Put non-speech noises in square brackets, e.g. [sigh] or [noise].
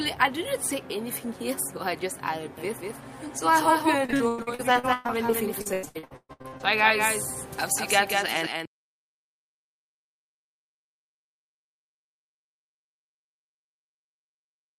I didn't say anything here [laughs] so I just added this. So I hope you enjoy because I don't have anything to say. So guys, I'll see you guys at the end.